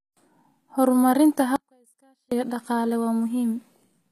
Horumarinta dhaqaale waa muhiim.